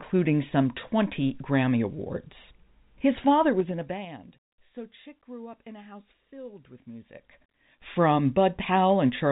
including some 20 Grammy Awards. His father was in a band, so Chick grew up in a house filled with music, from Bud Powell and Charlie